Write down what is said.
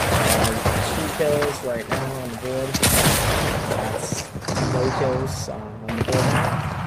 Two kills right now kills on the board.